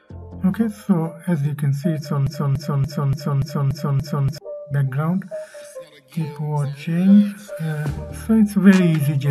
Okay, so as you can see, it's already background keep watching uh, so it's very easy